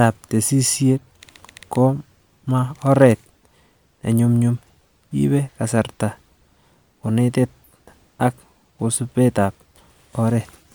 tesisyit koma oret nenyumnyum. Ibee kasarta, konetet ak kasubetab oret